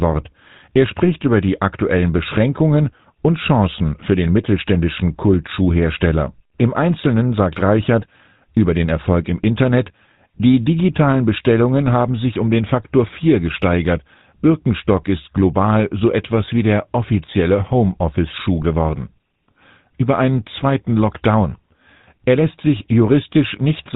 Wort. Er spricht über die aktuellen Beschränkungen und Chancen für den mittelständischen Kultschuhhersteller. Im Einzelnen sagt Reichert über den Erfolg im Internet, die digitalen Bestellungen haben sich um den Faktor 4 gesteigert. Birkenstock ist global so etwas wie der offizielle Homeoffice-Schuh geworden. Über einen zweiten Lockdown er lässt sich juristisch nicht